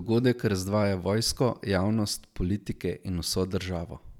Dogodek razdvaja vojsko, javnost, politike in vso državo.